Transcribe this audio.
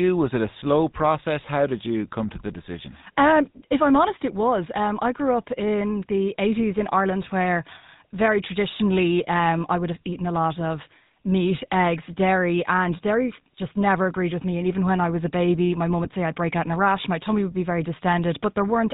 you? Was it a slow process? How did you come to the decision? Um, if I'm honest, it was. Um, I grew up in the 80s in Ireland where very traditionally um, I would have eaten a lot of meat, eggs, dairy, and dairy just never agreed with me. And even when I was a baby, my mum would say I'd break out in a rash, my tummy would be very distended, but there weren't